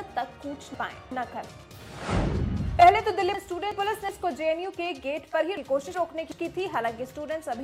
तक कूच न कर पाए पहले तो दिल्ली पुलिस ने स्टूडेंट्स को जेएनयू के गेट पर ही रोकने की कोशिश की थी हालांकि स्टूडेंट्स अभी